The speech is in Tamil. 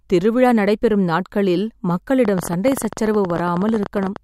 திருவிழா நடைபெறும் நாட்களில் மக்களிடம் சண்டை , சச்சரவு வராமல் இருக்கணும்